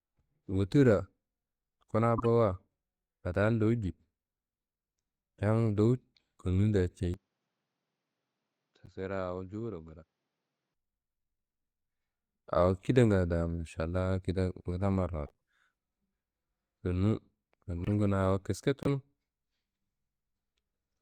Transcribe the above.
Woturra kuna bowowa fadaá ndowu jifi, yam ndowu konnu da ceyi. Ti sirea awo jowuro ngla awo kidanga da Mašallah kida ngla marrawayit. Konnu konnu kuna awo kiske tunu.